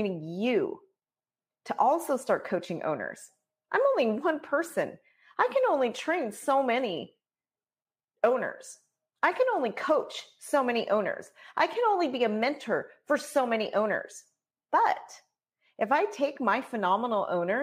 training you to also start coaching owners, I'm only one person I can only train so many owners. I can only coach so many owners. I can only be a mentor for so many owners. But if I take my phenomenal owners